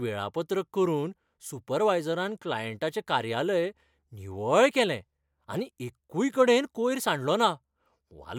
वेळापत्रक करून सुपरवायजरान क्लायंटाचें कार्यालय निवळ केलें आनी एक्कूय कडेन कोयर सांडलो ना. वालोर!